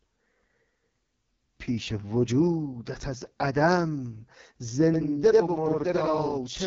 پیش وجودت از عدم زنده و مرده را چه